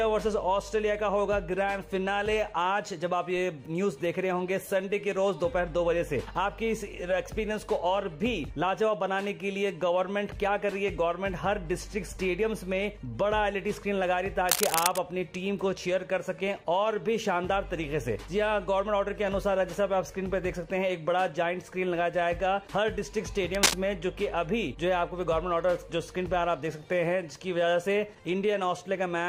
versus Australia का होगा grand finale आज जब आप ये न्यूज देख रहे होंगे संडे के रोज दोपहर दो बजे से आपकी इस एक्सपीरियंस को और भी लाजवाब बनाने के लिए गवर्नमेंट क्या कर रही है गवर्नमेंट हर डिस्ट्रिक्ट स्टेडियम में बड़ा एलईडी स्क्रीन e लगा रही ताकि आप अपनी टीम को चेयर कर सके और भी शानदार तरीके से जी हाँ गवर्नमेंट ऑर्डर के अनुसार जैसे आप स्क्रीन पर देख सकते हैं एक बड़ा जॉइंट स्क्रीन लगाया जाएगा हर हर डिस्ट्रिक्ट स्टेडियम्स में जो कि अभी जो है आपको गवर्नमेंट ऑर्डर जो स्क्रीन पर आप देख सकते हैं जिसकी वजह से इंडिया एंड ऑस्ट्रेलिया का मैच